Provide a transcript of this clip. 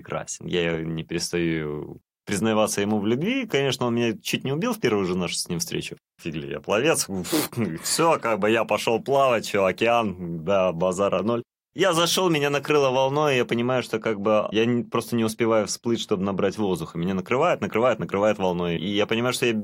прекрасен. Я не перестаю признаваться ему в любви. Конечно, он меня чуть не убил в первую же нашу с ним встречу. Фигли, я пловец. Все, как бы я пошел плавать, что океан, да, базара ноль. Я зашел, меня накрыло волной, и я понимаю, что как бы я просто не успеваю всплыть, чтобы набрать воздуха. Меня накрывает, накрывает, накрывает волной. И я понимаю, что я